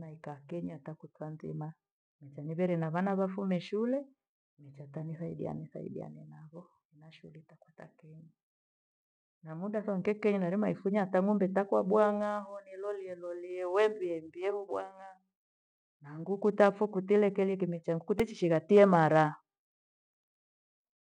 ikaa kenyi hata kutwa nzima. Mchana veri na vana vafumie shule nichata nithaidia nithaidiane navo na shuhuli takwe za kenyi. Na muda thonge kenyi nairima ifunya hata ng'ombe takwa bwang'aho nilolie lolie wembimbi heu bwang'a na nguku tafo kutile kele kemecha nkutishighatie mara.